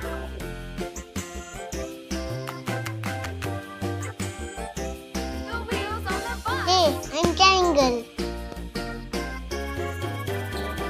triangle.